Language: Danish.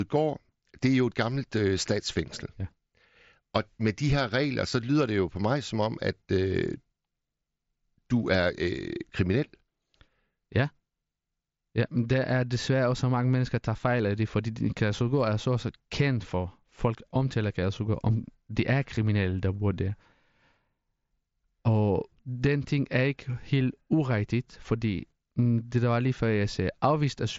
Kærshovedgård, det er jo et gammelt øh, statsfængsel. Ja. Og med de her regler, så lyder det jo på mig som om, at øh, du er øh, kriminel. Ja. Ja, men der er desværre også mange mennesker, der tager fejl af det, fordi Kæresudgård er så også kendt for, folk omtaler Kæresudgård, om det er kriminelle, der bor der. Og den ting er ikke helt urigtigt, fordi mm, det der var lige før, jeg sagde, afvist